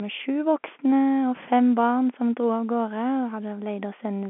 vi sju voksne og fem barn som dro avgårde og hadde leid oss en